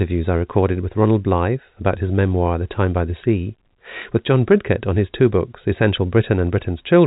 interviews I recorded with Ronald Blythe about his memoir The Time by the Sea, with John Bridcut on his two books Essential Britten and Britten's Children,